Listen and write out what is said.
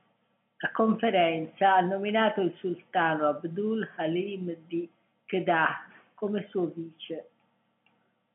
La Conferenza ha nominato il sultano Abdul Halim di Kedah come suo vice.